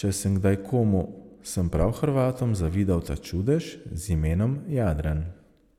Če sem kdaj komu, sem prav Hrvatom zavidal ta čudež z imenom Jadran.